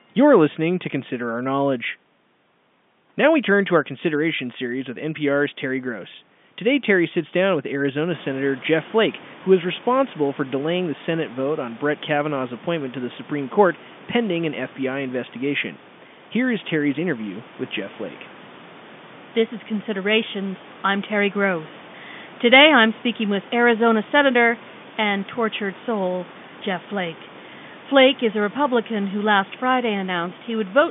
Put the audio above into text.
You're listening to Consider Our Knowledge. Now we turn to our consideration series with NPR's Terry Gross. Today, Terry sits down with Arizona Senator Jeff Flake, who is responsible for delaying the Senate vote on Brett Kavanaugh's appointment to the Supreme Court pending an FBI investigation. Here is Terry's interview with Jeff Flake. This is Considerations. I'm Terry Gross. Today I'm speaking with Arizona Senator and tortured soul, Jeff Flake. Flake is a Republican who last Friday announced he would vote